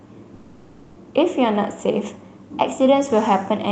if you're not safe accidents will happen